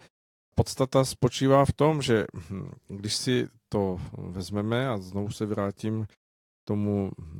podstata spočívá v tom, že hm, když si to vezmeme a znovu se vrátím tomu